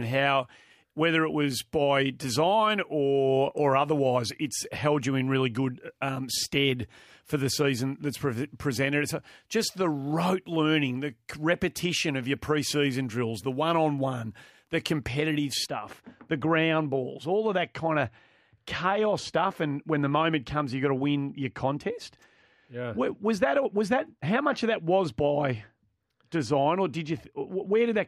and how whether it was by design or or otherwise, it's held you in really good um, stead for the season that's pre- presented. It's just the rote learning, the repetition of your preseason drills, the one on one, the competitive stuff, the ground balls, all of that kind of chaos stuff. And when the moment comes, you've got to win your contest. Yeah. Was that was that how much of that was by design, or did you? Where did that